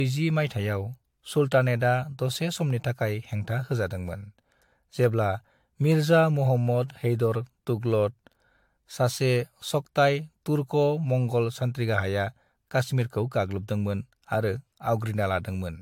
माइथायाव, सुल्तानेतआ दसे समनि थाखाय हेंथा होजादोंमोन, जेब्ला मिर्जा मुहम्मद हैदर दुगलत, सासे चगताई तुर्को-मंग'ल सान्थ्रिगाहाया काश्मीरखौ गाग्लोबदोंमोन आरो आवग्रिना लादोंमोन।